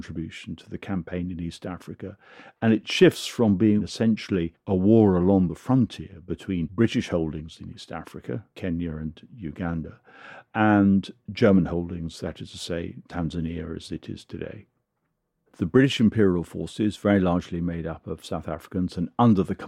contribution to the campaign in East Africa, and it shifts from being essentially a war along the frontier between British holdings in East Africa, Kenya and Uganda, and German holdings, that is to say, Tanzania as it is today. The British imperial forces, very largely made up of South Africans and under the